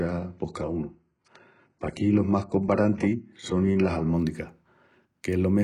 ya pos caúnu. Paquí los más comparanti sonin las almóndigas, qu'es lo